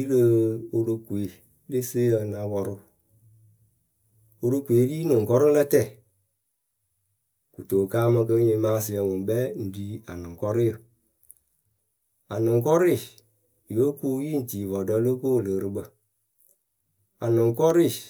rɨ Worokoe le seyǝ ŋ na pɔrʊ Worokoe ri nʊŋkɔrʊlǝtǝǝ Kɨto wɨ kaamɨ kɨ nyɩmaasɩyǝ ŋwɨ ŋkpɛ ŋ ri anʊŋkɔrɩyǝ Anʊŋkɔrʊɩ yóo kuŋ yɨ ŋ tii vɔɔɖǝ lo ko wɨlɨɨrɨkpǝ. Anʊŋkɔrɩɩ